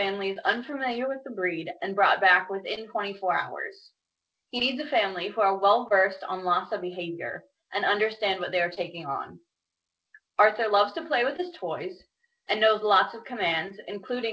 families unfamiliar with the breed and brought back within 24 hours. He needs a family who are well versed on Lhasa behavior and understand what they are taking on. Arthur loves to play with his toys and knows lots of commands, including